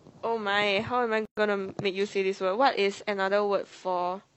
oh my how am I gonna make you say this word what is another word for